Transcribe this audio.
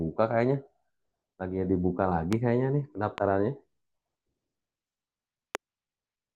dibuka kayaknya. Lagi dibuka lagi kayaknya nih pendaftarannya.